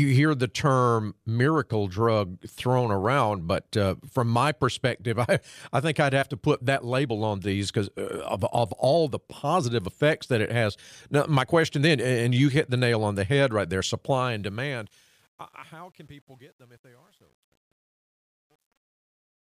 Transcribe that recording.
hear the term miracle drug thrown around, but uh, from my perspective, I I think I'd have to put that label on these because uh, of of all the positive effects that it has. Now, my question then, and you hit the nail on the head right there: supply and demand. Uh, uh, how can people get them if they are so expensive? Well, sometimes you